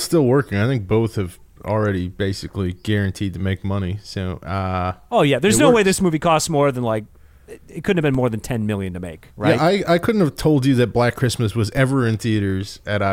still working. I think both have already basically guaranteed to make money. So, uh, oh yeah, there's no works. way this movie costs more than like it couldn't have been more than 10 million to make right yeah, I, I couldn't have told you that black christmas was ever in theaters and